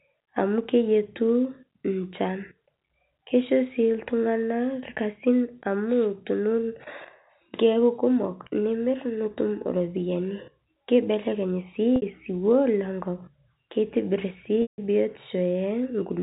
amu keyieutu enchan keaku kimok nimir nitum iropiyani kibelekeny si osiwuo lenkop kitobir biotisho